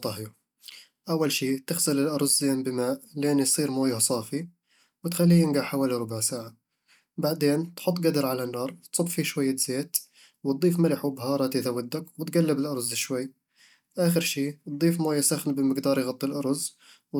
وطهيه أول شي، تغسل الأرز زين بالماء لين يصير مويه صافي، وتخلّيه ينقع حوالي ربع ساعة بعدين، تحط قدر على النار، تصب فيه شوي زيت، وتضيف ملح وبهارات إذا ودّك، وتقلّب الأرز شوي آخر شي، تضيف مويه ساخنة بمقدار يغطي الأرز،